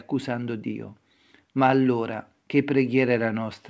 accusando Dio. Ma allora, che preghiera è la nostra